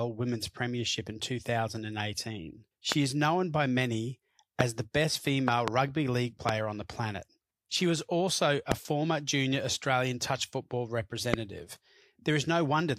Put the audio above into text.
Women's Premiership in 2018. She is known by many as the best female rugby league player on the planet. She was also a former junior Australian touch football representative there is no wonder